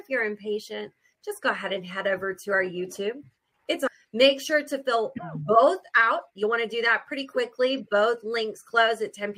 you're impatient, just go ahead and head over to our YouTube. It's Make sure to fill both out. You'll want to do that pretty quickly. Both links close at 10